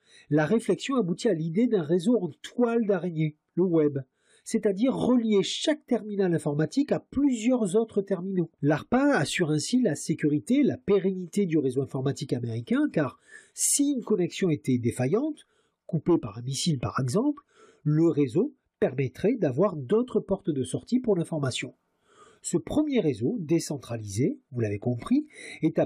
la réflexion aboutit à l'idée d'un réseau en toile d'araignée, le web, c'est-à-dire relier chaque terminal informatique à plusieurs autres terminaux. L'ARPA assure ainsi la sécurité, la pérennité du réseau informatique américain, car si une connexion était défaillante, coupée par un missile par exemple, le réseau permettrait d'avoir d'autres portes de sortie pour l'information. Ce premier réseau décentralisé, vous l'avez compris, est